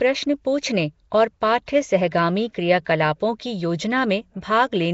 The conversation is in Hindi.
प्रश्न पूछने और पाठ्य सहगामी क्रियाकलापों की योजना में भाग लेने